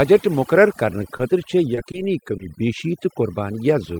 budget مُقرر کرنہٕ خٲطرٕ چھےٚ ییٚقیٖنی کٔمی پیٖشی تہٕ قۄربٲنِیہٕ